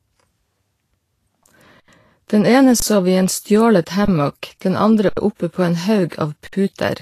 Den ene sov i en stjålet hammock, den andre oppe på en haug av puter.